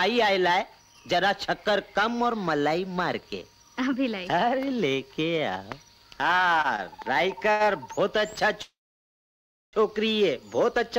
भाई आयला है जरा छक्कर कम और मलाई मार के अभी लाई अरे लेके हाँ, रायकर बहुत अच्छा छोकरी है बहुत अच्छा